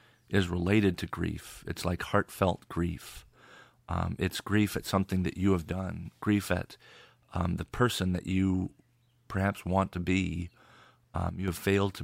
is related to grief. It's like heartfelt grief. Um, it's grief at something that you have done, grief at um, the person that you perhaps want to be, um, you have failed to